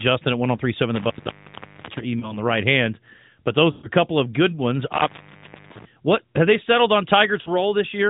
Justin, at 1037thebuzz.com, your email the right hands. But those a couple of good ones, What Have they settled on Tygart's role this year?